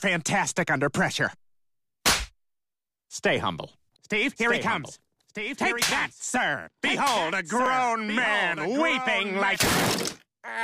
fantastic under pressure. Stay humble. Steve, here he comes. Take that, sir! Behold a grown man weeping like...